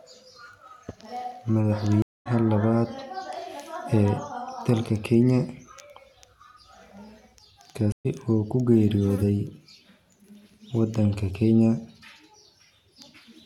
madaxweynaha lawad ee dalka kenya kasi oo ku geriyodhe wadanka kenya